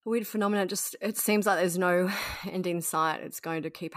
A weird phenomenon. Just it seems like there's no end in sight. It's going to keep